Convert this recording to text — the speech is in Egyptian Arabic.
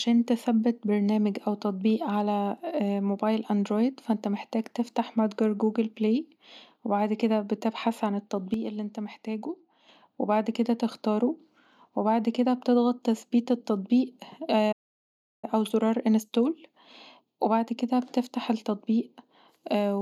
عشان تثبت برنامج او تطبيق علي موبايل اندرويد فأنت محتاج تفتح متجر Google play وبعد كدا بتبحث عن التطبيق اللي انت محتاجه وبعد كده تختاره وبعد كده تضغط تثبيت التطبيق او زرار install وبعد كده تفتح التطبيق